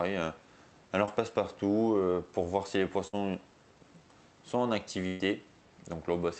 alors passe-partout euh, pour voir si les poissons sont en activité. Donc là, bah, c'est